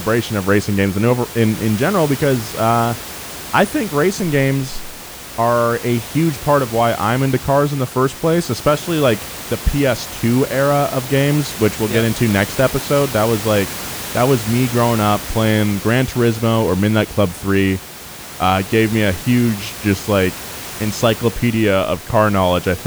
celebration of racing games and over in, in general because uh, I think racing games are a huge part of why I'm into cars in the first place, especially like the PS2 era of games, which we'll yep. get into next episode. That was like that was me growing up playing Gran Turismo or Midnight Club 3. Uh, gave me a huge just like encyclopedia of car knowledge, I